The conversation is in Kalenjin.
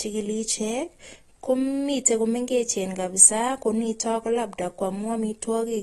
chechikili ichek ko mite komengechen kabisa ko nito ko labda ko amu amitwokik